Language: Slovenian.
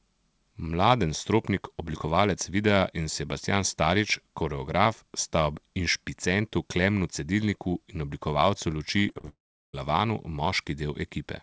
Mladen Stropnik, oblikovalec videa in Sebastijan Starič, koreograf sta ob inšpicientu Klemnu Cedilniku in oblikovalcu luči Glavanu, moški del ekipe.